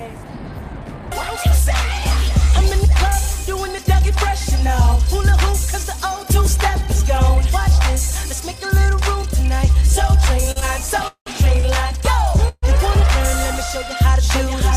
next. What you say? I'm in the club, doing the